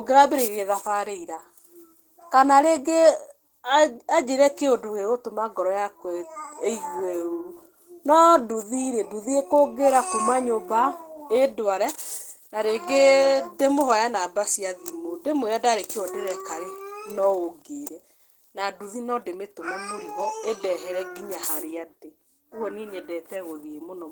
ũngĩrambĩrĩirie thabarĩ ira. Kana rĩngĩ anjĩre kĩundũ gĩgũtũma ngoro yakwa ĩigue ũũrũ. No ndũthi rĩ, ndũthi ĩkũngĩra kuuma nyũmba, ĩndũare, na rĩngĩ ndĩmũhoe namba cia thimũ ndĩmũire ndarĩkia ũũ ndĩreka rĩ, no ũngĩre, na nduthi no ndĩmĩtũme mũrigo, ĩndehere nginya harĩa ndĩ. kuũguo niĩ nyendete gũthiĩ mũno